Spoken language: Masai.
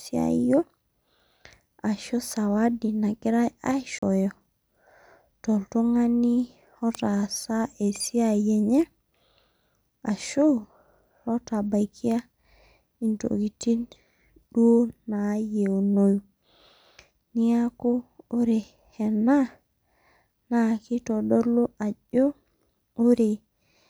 sawadi nagirai aishooyo toltungani otaasa esiai enye ashu otabaikia intokitin duo nayiunoyu neaku ore ena na kitadolu ajo ore